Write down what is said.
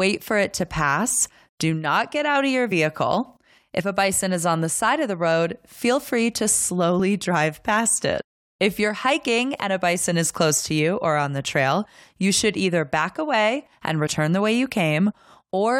wait for it to pass. Do not get out of your vehicle. If a bison is on the side of the road, feel free to slowly drive past it. If you're hiking and a bison is close to you or on the trail, you should either back away and return the way you came or